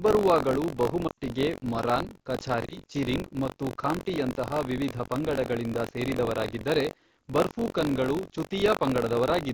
ಬರ್ಬರುವಾಗಳು ಬಹುಮಟ್ಟಿಗೆ ಮರಾನ್, ಕಛಾರಿ, ಚಿರಿಂಗ್ ಮತ್ತು ಖಾಮ್ಟಿಯಂತಹ ವಿವಿಧ ಪಂಗಡಗಳಿಂದ ಸೇರಿದವರಾಗಿದ್ದರೆ, ಬರ್ಫೂಕನ್ಗಳು ಚುತೀಯಾ ಪಂಗಡದವರಾಗಿದ್ದರು.